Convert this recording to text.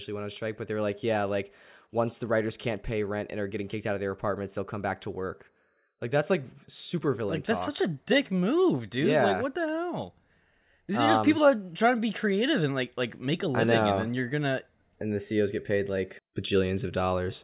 went on strike. But they were like, yeah, like once the writers can't pay rent and are getting kicked out of their apartments, they'll come back to work. Like that's like super villain. Like that's talk. such a dick move, dude. Yeah. Like what the hell? These are just um, people that trying to be creative and like like make a living, and then you're gonna. And the CEOs get paid like bajillions of dollars.